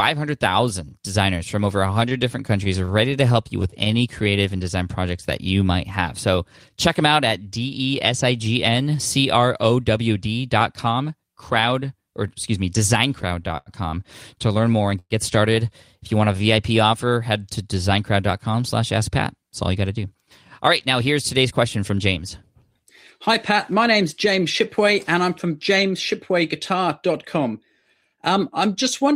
500,000 designers from over 100 different countries ready to help you with any creative and design projects that you might have. So check them out at D-E-S-I-G-N-C-R-O-W-D.com, crowd, or excuse me, designcrowd.com to learn more and get started. If you want a VIP offer, head to designcrowd.com slash ask Pat. That's all you got to do. All right, now here's today's question from James. Hi, Pat. My name's James Shipway, and I'm from jamesshipwayguitar.com. Um, I'm just